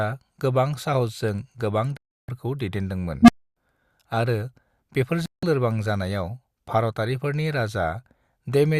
गोबां साहसजों गोबां दावहाफोरखौ दैदेनदोंमोन, आरो बेफोरजों लोरबां जानायाव, भारतारिफोरनि राजा